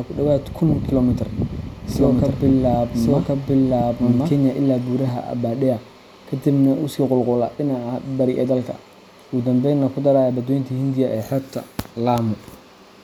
ku dhawaad kun kiiloomitir, isagoo ka bilaabma Mount Kenya iyo buuraha Aberdare, kadibna u sii qulqulaya dhinaca bari ee dalka, ugu dambeyna ku daraya badweynta Hindiya ee xeebta Lamu.